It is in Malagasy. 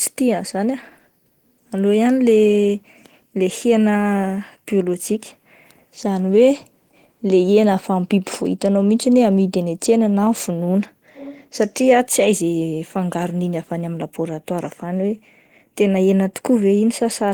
tsy tia an'izany ah, aleo ihany le le hena biôlojika izany hoe ilay hena avy amin'ny biby vao hitanao mihintsy hoe amidy eny an-tsena na vonoina satria ah tsy hay izay fangaroniny avy any amin'ny labôratoara avy any hoe tena hena tokoa ve iny sa